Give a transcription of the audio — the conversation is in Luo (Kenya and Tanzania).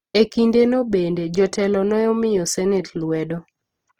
E kindeno bende, jotelo ne omiyo Senet lwedo .